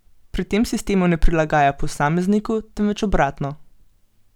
Pri tem sistema ne prilagaja posamezniku, temveč obratno.